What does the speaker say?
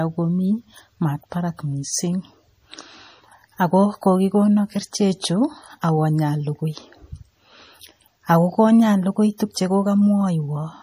ako komi maat barak mising' ako kokikono kerichechu awo nyalugui ako konyalugui tukchekokamwoiwo